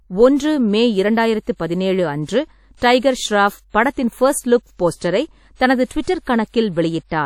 ஒன்று மே இரண்டாயிரத்து பதினேழு அன்று, டைகர் ஷெராஃப் படத்தின் ஃபர்ஸ்ட் லுக் போஸ்டரை தனது ட்விட்டர் கணக்கில் வெளியிட்டார்.